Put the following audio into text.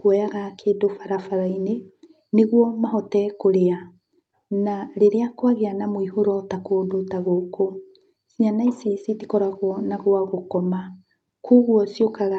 kuoyaga kĩndũ barabara-inĩ nĩguo mahote kũrĩa. Na, rĩrĩa kwagĩa na mũihũro ta kũndũ ta gũkũ, ciana ici citikoragwo na gwa gũkoma, kwoguo ciũkaga